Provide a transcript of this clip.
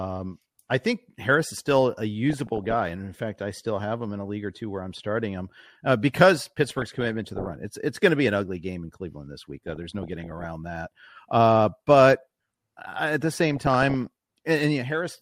Um, I think Harris is still a usable guy, and in fact, I still have him in a league or two where I'm starting him uh, because Pittsburgh's commitment to the run. It's it's going to be an ugly game in Cleveland this week. Though. There's no getting around that. Uh, but at the same time, and, and you know, Harris